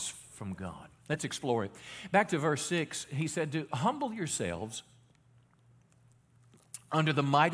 from God. Let's explore it. Back to verse 6, he said to humble yourselves under the mighty